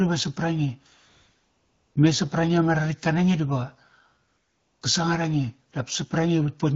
iva saprange. Me saprange ama raratk ka nange diva qa ka sangar ange. Dap saprange i vat